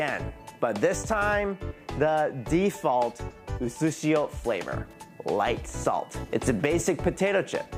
again. But this time, the default usushio flavor light salt. It's a basic potato chip,